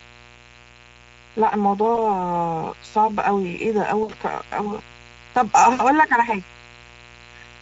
لا الموضوع صعب قوي ايه ده اول ك... أول... طب هقول لك على حاجه